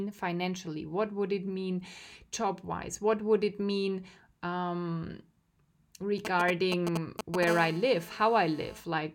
financially? What would it mean job wise? What would it mean? Um, regarding where I live, how I live, like